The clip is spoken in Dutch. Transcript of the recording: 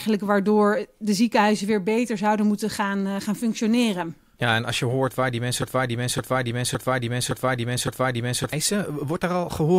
eigenlijk, waardoor de ziekenhuizen weer beter zouden moeten gaan, eh, gaan functioneren. Ja, en als je hoort waar die mensen eisen. Wordt daar al gehoor